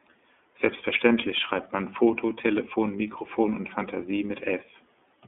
Selbstverständlich schreibt man Foto, Telefon, Mikrofon und Fantasie mit F.